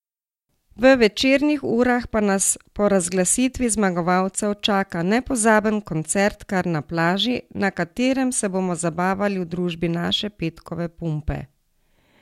V večernih urah pa nas po razglasitvi zmagovalcev čaka nepozaben koncert kar na plaži, na katerem se bomo zabavali v družbi naše Petkove pumpe!